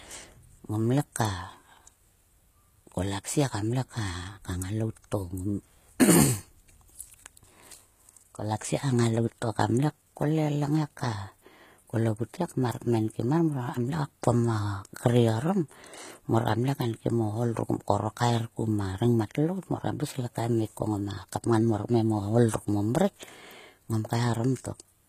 Ngomle ka kol a ksie ka ngalout to kol a ksie ka ngalout to kamle ka kol ogut he mar kmenkim mar kmenkim mar mor kam le ka kpom a kre orom. Mor kam le kaenkim o ool ruk mkor o kaer ku ma rengmat lout mor kmem o ool ruk mote mrek ngom kaeharom tok.